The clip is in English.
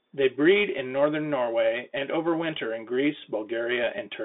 They breed in Northern Norway and overwinter in Greece, Bulgaria and